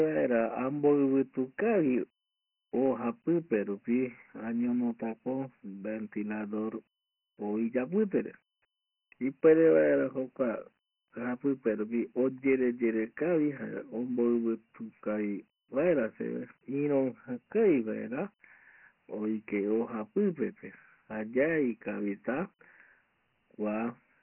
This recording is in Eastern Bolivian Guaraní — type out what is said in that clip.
vaera amboɨvɨtu kavi o japɨpe rupi añono ta ko ventilador o iyapɨte re ipuere vaera jokua japɨpe rupi oyere yere kavi omboɨvɨtu kavi vaera seve, iroɨja kavi vaera oike o japɨpe pe jayae ikavi ta kua